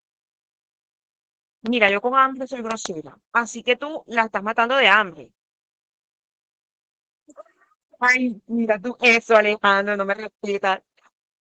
Mira, yo con hambre soy grosera, así que tú la estás matando de hambre. Ay, mira tú eso, Alejandro, no me respetas.